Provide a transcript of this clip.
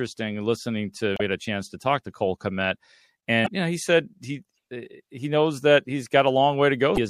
interesting listening to we had a chance to talk to Cole Kmet, and you know he said he eh, he knows that he's got a long way to go has